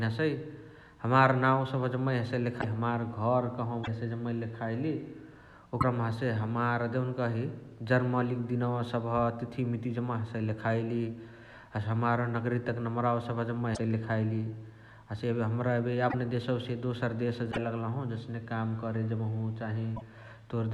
हसइ । हमार नाउ सबह जम्मे हसइ लेखाइल्, हमार घरा कहवा बणइ जम्माइ लेखैली । ओकरमा हसे हमार देउनकही जर्मलिक दिनवा सबह तिथी मिती जम्मै हसइ लेखाइली । हसे हमार नगरिताक नमरावा सबह जामआइ हसइ लेखाइली । हसे एबे हमरा एबे यापन देशवसे दोसर देश लगलाहु जसने काम करे जेबहु, तोर